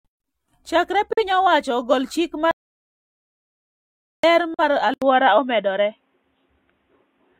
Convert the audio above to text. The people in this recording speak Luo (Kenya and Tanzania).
Chakre piny owacho ogol chik mar ler mar aluora omedore